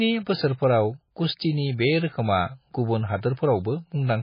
बोसोरफोराव कुश्तीनि बे रोखोमा गुबुन हादोरफोरावबो मुंदांखा